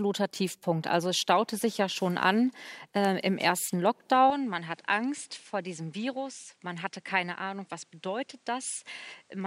absoluter Tiefpunkt. Also es staute sich ja schon an äh, im ersten Lockdown. Man hat Angst vor diesem Virus. Man hatte keine Ahnung, was bedeutet das. Man